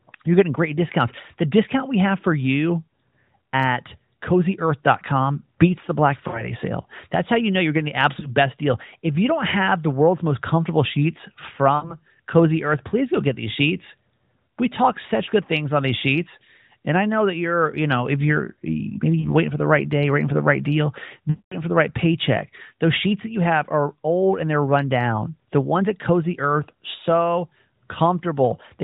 you're getting great discounts. The discount we have for you at CozyEarth.com beats the Black Friday sale. That's how you know you're getting the absolute best deal. If you don't have the world's most comfortable sheets from Cozy Earth, please go get these sheets. We talk such good things on these sheets. And I know that you're, you know, if you're maybe waiting for the right day, waiting for the right deal, for the right paycheck. Those sheets that you have are old and they're run down. The ones at Cozy Earth, so comfortable. They